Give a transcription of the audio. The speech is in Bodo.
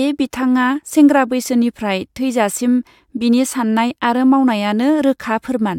बिथांग्या सेंग्रा बैसोनिफ्राय थैजासिम बिनि साननाय आरो मावनायानो रोखा फोरमान.